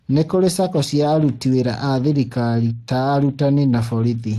Nĩ kũrĩ SACCO cia aruti wĩra a thirikari ta arutani na borithi